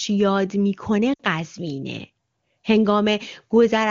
یاد میکنه قزوینه هنگام گذر از